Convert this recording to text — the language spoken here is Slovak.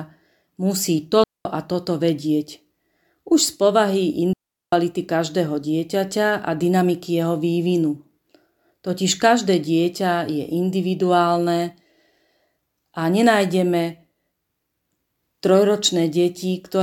musí toto a toto vedieť. Už z povahy individuality každého dieťaťa a dynamiky jeho vývinu. Totiž každé dieťa je individuálne a nenájdeme trojročné deti, ktoré